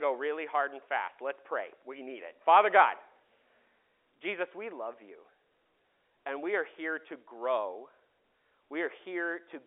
go really hard and fast. Let's pray. We need it. Father God, Jesus, we love you, and we are here to grow. We are here to